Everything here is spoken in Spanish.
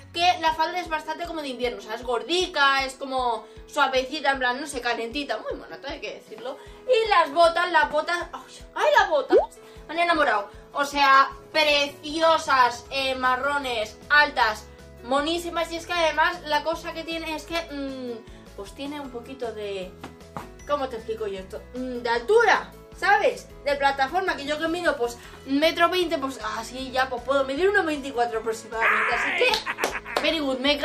que la falda es bastante como de invierno, o sea, es gordica, es como suavecita, en plan, no sé, calentita, muy monata, hay que decirlo. Y las botas, las botas, ¡ay, las botas! Me han enamorado. O sea, preciosas, eh, marrones, altas, monísimas. Y es que además la cosa que tiene es que, mm, pues tiene un poquito de... ¿Cómo te explico yo esto? Mm, de altura. ¿sabes? De plataforma que yo que mido pues metro veinte, pues así ah, ya pues puedo medir unos veinticuatro aproximadamente. Así que, very good, me